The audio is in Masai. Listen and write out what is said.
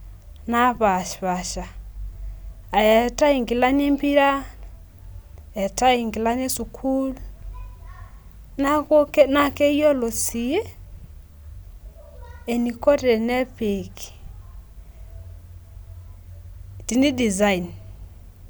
napaasha, eetae nkilani empira eetae nkilani esukul na keyiolo si eniko tenepik